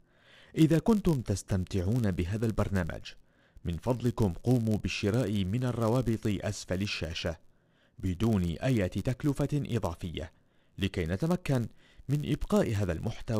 اذا كنتم تستمتعون بهذا البرنامج من فضلكم قوموا بالشراء من الروابط اسفل الشاشه بدون اي تكلفه اضافيه لكي نتمكن من ابقاء هذا المحتوى